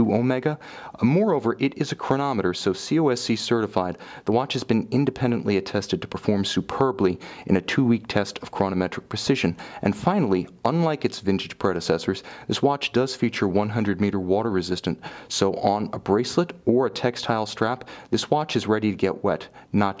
Omega. Uh, moreover, it is a chronometer, so COSC certified. The watch has been independently attested to perform superbly in a two-week test of chronometric precision. And finally, unlike its vintage predecessors, this watch does feature 100-meter water resistant, so on a bracelet or a textile strap, this watch is ready to get wet, not